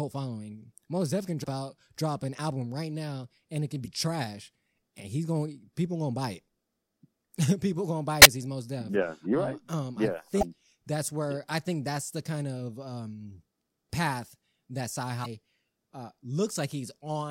cult following. Mos Def can drop out, drop an album right now, and it can be trash, and he's going, people gonna buy it. people gonna buy it because he's Mos Def. Yeah, you're um, right. Um, um yeah, I think mean, that's where yeah. I think that's the kind of um, path that CyHi uh, looks like he's